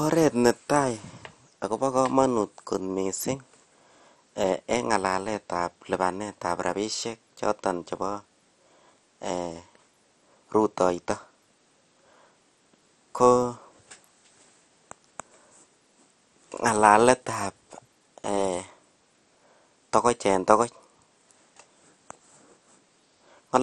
Oret netai akoba kamanut kot mising en ngalalet ab lubanet ab rabinik choton chebo rotoito ko ngalalet ab tokoch en tokoch